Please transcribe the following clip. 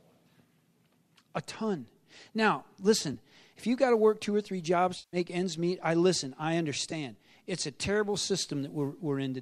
A ton. Now, listen, if you've got to work two or three jobs make ends meet, I listen, I understand. It's a terrible system that we're, we're in